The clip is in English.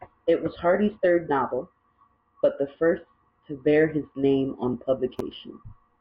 It was Hardy's third novel, but the first to bear his name on publication.